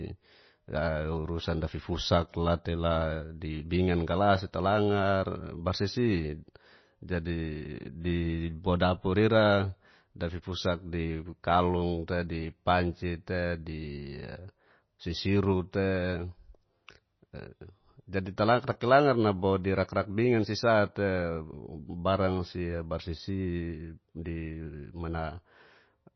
urusan dafifusak lattela di binga, galas talangar barsisi jadi di bo dapur ira dfifusak di kalung, te di apanci te di sisiru te takilangar nabo di rak rak bingan si sate barang si barsisi ni mana